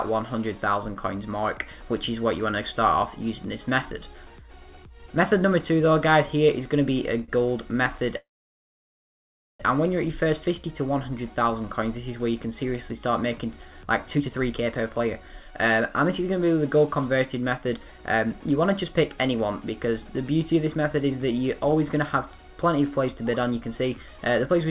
100,000 coins mark, which is what you want to start off using this method. Method number two though guys here is going to be a gold method and when you're at your first 50 to 100,000 coins this is where you can seriously start making like 2 to 3k per player. Um, and this is going to be the gold converted method. Um, you want to just pick anyone because the beauty of this method is that you're always going to have plenty of plays to bid on. You can see uh, the plays we're